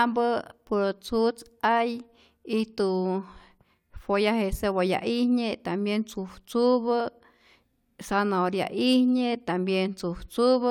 puro tzutz ay, ijtu follaje cebolla'ijnye tambien tzujtzupä, zanahoria'ijnye tambien tzujtzupä,